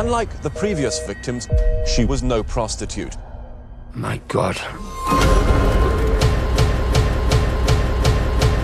Unlike the previous victims, she was no prostitute. My God.